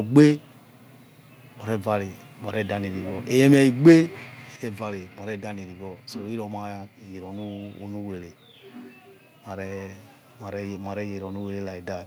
ogbe orevare mare dami irighor emi meme igbe ire are ma redami yere onu were like that